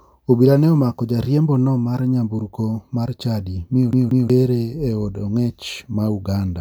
Obila ne omako jariembono mar nyamburko mar chadi mi otere e od ong'ech ma uganda.